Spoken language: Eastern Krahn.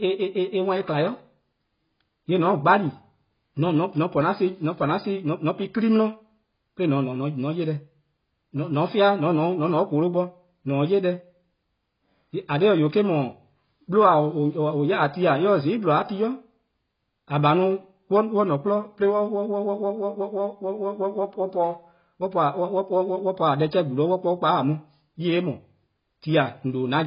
eh :kma 'i. :yee' :mor :on 'gbali on po :an son+ :on po-ih 'kpa 'di 'de 'de :an 'ye deh, :mor :on fean' :on :ne 'de :kolo bo :yee' :an 'ye deh, :eh :korn dhih eh 'wee', eh-: 'dhu, 'bluhba: :or 'ya-a ti :daa eh :se :zai' :bluhba-a' ti 'i, :a :bai' on :ne 'kmo 'de 'da an po 'de :a deh chean' gbu 'zorn 'de an 'kpa 'de :a on eh :se eh :mor, ti :daa an